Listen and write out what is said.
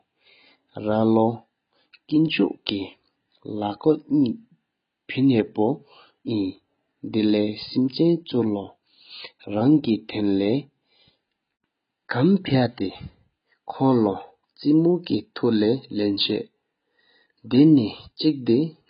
རང་ལོ་ཀིན་ཆུ་ཀེ་ལ་ཁོ་གེ་ཤིན་དའར མཛད་པོ་གིས་བས་སེམས་པ་ཆམ་ཆུ་ལོ་རང་གིས་ཐང་ལེ་ཆོམ་ཆ་ལོ་སེམས་པ་བར་ཐང་སེ་གང་བསྒྱུར་མ་རེས་གཏོགས་གྱུར་ནི་ཟིས་བྟོ་གྱིས་མཉག་ནང་མཉག་ན་བཀྲ། སྡེ་ན་ཆིག་དེ་ནག་ཆ་ཆུ་ལོ་ཡང་ཕྱིར་གོ་གྱི་ཡོ་གསུ་དེ་དཀའ་བསྐུམ་སྦྱིརས་རྟམ་པོ་ཡོད་སྒྱོར་ག་ལིས་ཀའད་ཀྲུ་ཞང་སྐུལ་ཆོམ་དེས་མེ་མེ་བྱི་གནུག་དེ་བཏང།